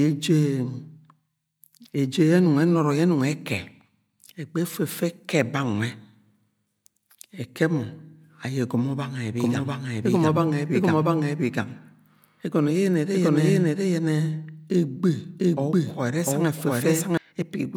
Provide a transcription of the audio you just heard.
eje eje enong enoro ye enong eke egbe efu efe eke bang nwe eke mo aye egomo bange ebigang. Egomo bange abigang egono ye eyene ere yene egbe or ukwo ere esang efe epigi